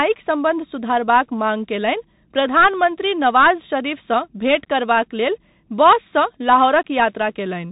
सम्बन्ध सुधारबाक माँग कयलनि, प्रधान मन्त्री नवाज शरीफसँ भेंट करबाक लेल बससँ लाहौरक यात्रा कयलनि।